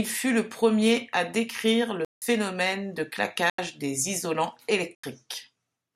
fut le premier à décrire le phénomène de claquage des isolants électriques.